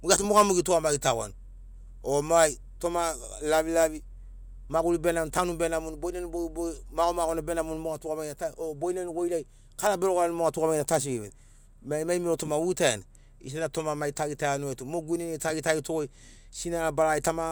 gia tu moga mogo getugamagi tagoani o mai toma lavilavi maguri benamoni tanu benamoni boinani bogibogi magomago na be namoni moga tugamagina tu o boinani garoai kara be gorani moga tugamagina tu asi gevei nai mai mero tu ma ogitaiani gita na mai toma tagitaiani tum o guinenai tagitarito goi tu sinara barari tamara